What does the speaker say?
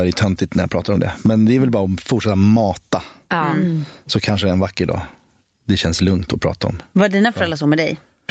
det är töntigt när jag pratar om det. Men det är väl bara att fortsätta mata. Ja. Mm. Så kanske en vacker dag det känns lugnt att prata om. Var dina föräldrar så med dig?